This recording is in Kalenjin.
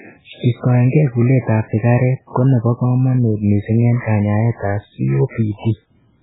kistoenge kulet ab sigaret ko nebo kamanut mising en kanyaet ab COPD